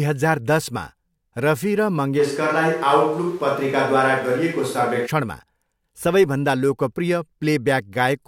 हजार दसमा, रफी र मङ्गेशकरलाई आउटलुक पत्रिकाद्वारा गरिएको सर्वेक्षणमा सबैभन्दा लोकप्रिय प्लेब्याक गायकको